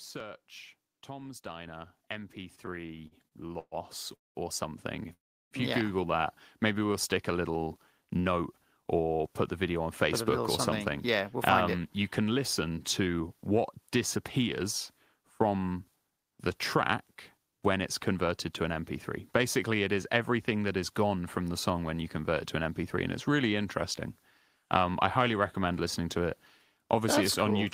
search Tom's Diner MP3 loss or something, if you yeah. Google that, maybe we'll stick a little note or put the video on Facebook or something. something. Yeah, we'll find um, it. You can listen to what disappears from the track when it's converted to an MP3. Basically, it is everything that is gone from the song when you convert it to an MP3, and it's really interesting. Um, I highly recommend listening to it. Obviously, That's it's cool. on